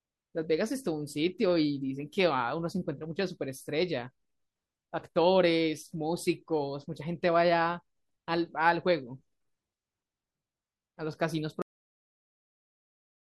Las Vegas es todo un sitio y dicen que va, uno se encuentra mucha superestrella, actores, músicos, mucha gente va allá al, al juego, a los casinos